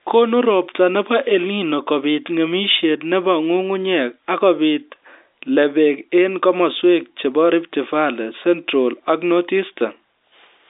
Konu robta nebo EL Nino kobiit ng'emisiet nebo nyung'unyek ak kobiit lebek eng kemoswek chebo Rift Valley, Central ak North-Eastern